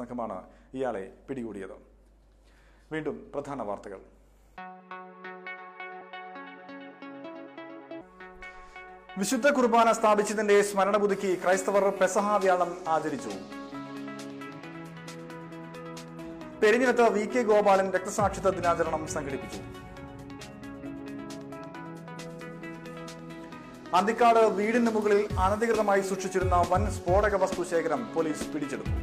സംഘമാണ് ഇയാളെ പിടികൂടിയത് വീണ്ടും പ്രധാന വാർത്തകൾ വിശുദ്ധ കുർബാന സ്ഥാപിച്ചതിന്റെ സ്മരണ പുതുക്കി ക്രൈസ്തവർ പെസഹാവ്യാളം ആചരിച്ചു പെരിഞ്ഞിനത്ത് വി കെ ഗോപാലൻ രക്തസാക്ഷിത്വ ദിനാചരണം സംഘടിപ്പിച്ചു അന്തിക്കാട് വീടിന് മുകളിൽ അനധികൃതമായി സൂക്ഷിച്ചിരുന്ന വൻ സ്ഫോടക വസ്തു ശേഖരം പോലീസ് പിടിച്ചെടുത്തു